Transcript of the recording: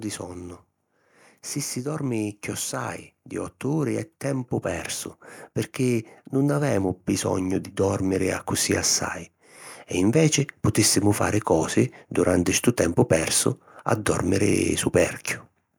di sonnu. Si si dormi chiossai di ottu uri è tempu persu, pirchì nun avemu bisognu di dòrmiri accussì assai e inveci putìssimu fari cosi duranti stu tempu persu a dòrmiri superchiu.